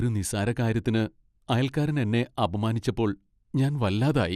ഒരു നിസ്സാരകാര്യത്തിന് അയൽക്കാരൻ എന്നെ അപമാനിച്ചപ്പോൾ ഞാൻ വല്ലാതായി.